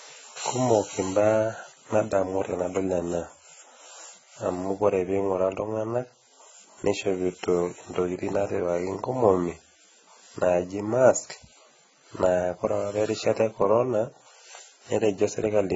Kumok imbaa nadamu tenadol ena, amu ore pee ing'uraa iltung'ana, neishopito intokitin naitipikaki inkomomi, naaji mask naa ore opa erishata e corona, netejo sirkali